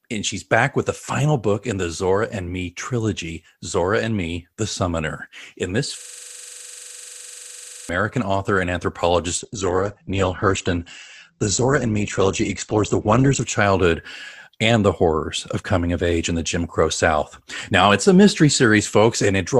and she's back with the final book in the Zora and Me trilogy, Zora and Me, The Summoner. In this American author and anthropologist Zora Neale Hurston, the Zora and Me trilogy explores the wonders of childhood and the horrors of coming of age in the Jim Crow South. Now, it's a mystery series, folks, and it